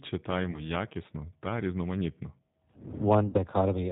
читаємо якісно та різноманітно. One dichotomy